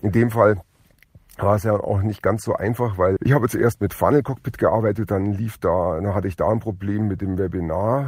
In dem Fall war es ja auch nicht ganz so einfach, weil ich habe zuerst mit Funnel Cockpit gearbeitet, dann lief da, dann hatte ich da ein Problem mit dem Webinar,